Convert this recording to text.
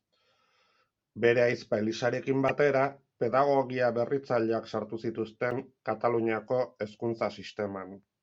Bere ahizpa Elisarekin batera pedagogia berritzaileak sartu zituzten Kataluniako hezkuntza-sisteman.